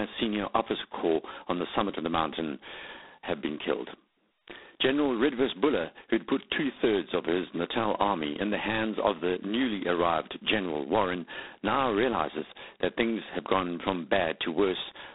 senior officer corps on the summit of the mountain have been killed. General Redvers Buller, who'd put two thirds of his Natal army in the hands of the newly arrived General Warren, now realizes that things have gone from bad to worse